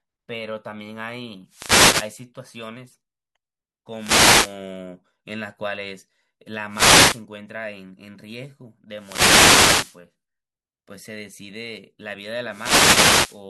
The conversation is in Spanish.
Pero también hay, hay situaciones como en las cuales la madre se encuentra en, en riesgo de morir y pues, pues se decide la vida de la madre o